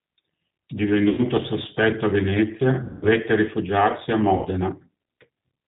Divenuto sospetto a Venezia, dovette rifugiarsi a Modena.